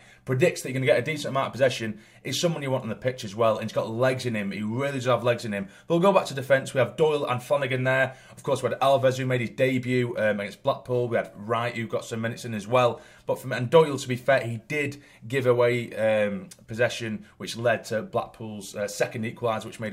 predict that you're going to get a decent amount of possession, is someone you want on the pitch as well. And he's got legs in him. He really does have legs in him. But we'll go back to defence. We have Doyle and Flanagan there. Of course, we had Alves who made his debut um, against Blackpool. We had Wright who got some minutes in as well. But from and Doyle, to be fair, he did give away um, possession, which led to Blackpool's uh, second equaliser, which made